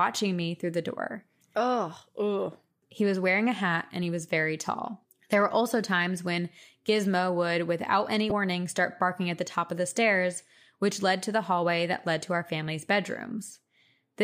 watching me through the door. Oh, oh! He was wearing a hat and he was very tall. There were also times when Gizmo would, without any warning, start barking at the top of the stairs, which led to the hallway that led to our family's bedrooms.